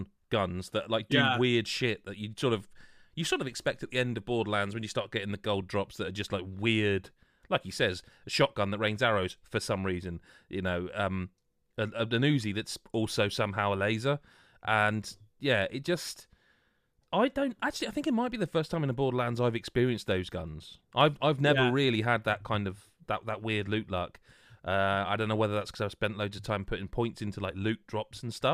guns that like do weird shit that you sort of you sort of expect at the end of Borderlands when you start getting the gold drops that are just like weird, like he says, a shotgun that rains arrows for some reason, you know, um, an, an Uzi that's also somehow a laser, and yeah, it just. I don't actually. I think it might be the first time in the Borderlands I've experienced those guns. I've I've never yeah. really had that kind of that that weird loot luck. Uh, I don't know whether that's because I've spent loads of time putting points into like loot drops and